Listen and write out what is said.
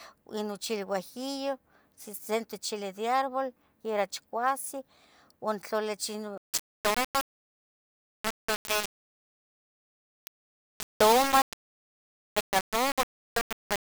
san guajillo, sansete chile de árbol siquiera chicuace, nictlolilia xitomatl, ontlalilia xitomatl nicaloua, xitomatl para